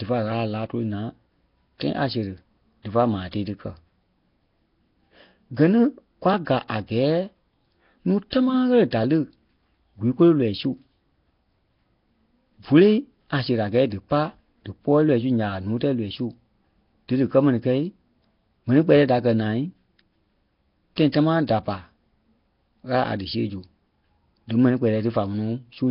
dífa Ɣâla láa tóli naa tãi a seri dífa maa tii tí kɛ. Gɛ ni kwa gaa a gɛɛ núu támaa ɣéle da lí gwii-kole lɔ́ii su vóloi a seri la a gɛɛ dí pa díkpɔɔi lɔii su nya ɓa nuu-tɛi lɔii su dí dí kɛ mɛni kɛ̂i m̀ɛni kpɛtɛɛ da gɛ naa tãi támaa da pa Ɣâla a dísee zu, dí mɛni kpɛtɛɛ tí fá ŋɔnɔ suŋ